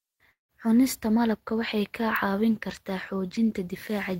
Cunista malabka waxay kaa caawin kartaa xoojinta difaaca